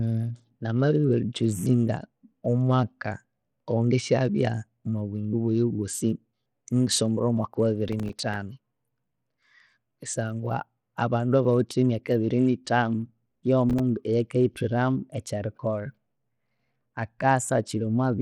namabya oweri choosinga omwaka owengisyabya omubuyingo wayibosi, ingisombolha omwaka wabiri nithanu, kusangwa abandu abawithe emyaka abiri nithanu omundu eyakayithwiramu ekyerikolha akasyakyiri omwebyalha